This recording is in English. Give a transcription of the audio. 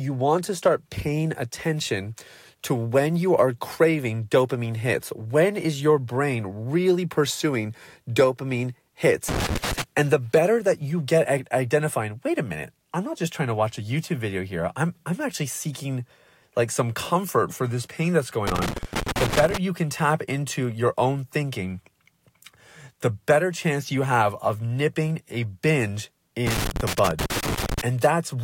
you want to start paying attention to when you are craving dopamine hits. When is your brain really pursuing dopamine hits? And the better that you get at identifying, wait a minute, I'm not just trying to watch a YouTube video here. I'm I'm actually seeking like some comfort for this pain that's going on. The better you can tap into your own thinking, the better chance you have of nipping a binge in the bud. And that's